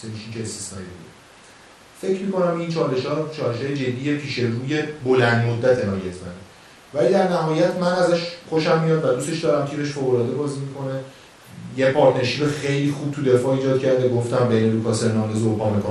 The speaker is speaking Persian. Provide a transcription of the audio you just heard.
میشین که استثنایی بوده فکر میکنم این چالش ها چالش های جدی پیش روی بلند مدت ناگلزمنه ولی در نهایت من ازش خوشم میاد و دوستش دارم تیمش فوق بازی میکنه یه پارتنرشیپ خیلی خوب تو دفاع ایجاد کرده گفتم بین لوکاس هرناندز و اوپامکانو